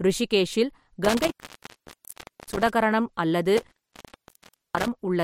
ரிஷிகேஷில், சுடகரணம் அல்லது